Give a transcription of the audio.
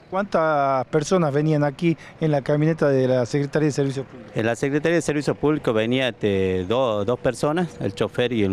¿Cuántas personas venían aquí en la camioneta de la Secretaría de Servicios Públicos? En la Secretaría de Servicios Públicos venían este, dos personas, el chofer y un